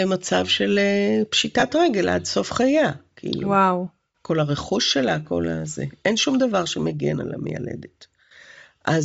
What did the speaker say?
למצב של אה, פשיטת רגל עד סוף חייה, כאילו. וואו. כל הרכוש שלה, כל הזה. אין שום דבר שמגן על המיילדת. אז